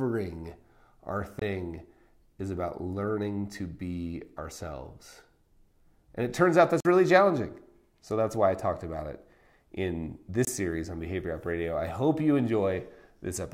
our thing is about learning to be ourselves. And it turns out that's really challenging. So that's why I talked about it in this series on Behavior Gap Radio. I hope you enjoy this